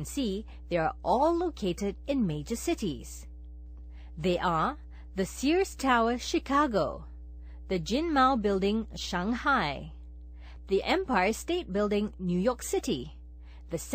see, they are all located in major cities. They are the Sears Tower, Chicago, the Jinmao Building, Shanghai, the Empire State Building, New York City, the